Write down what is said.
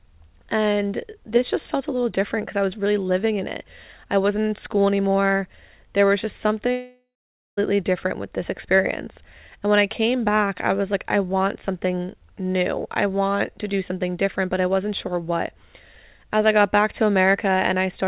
And this just felt a little different because I was really living in it. I wasn't in school anymore. There was just something completely different with this experience. And when I came back, I was like, I want something new. I want to do something different, but I wasn't sure what. As I got back to America and I started